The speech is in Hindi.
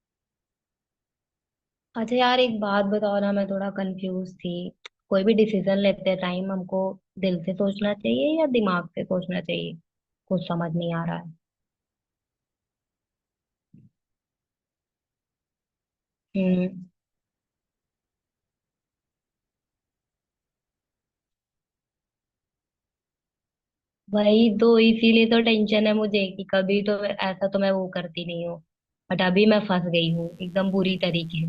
अच्छा यार एक बात बताओ ना मैं थोड़ा कंफ्यूज थी कोई भी डिसीजन लेते टाइम हमको दिल से सोचना चाहिए या दिमाग से सोचना चाहिए कुछ समझ नहीं आ रहा है हम्म वही तो इसीलिए तो टेंशन है मुझे कि कभी तो मैं- ऐसा तो मैं वो करती नहीं हूँ बट अभी मैं फंस गई हूँ एकदम बुरी तरीके